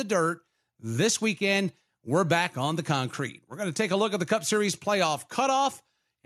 dirt. This weekend, we're back on the concrete. We're going to take a look at the Cup Series playoff cutoff